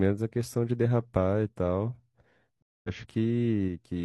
menos a questão de derrapar e tal. acho que, que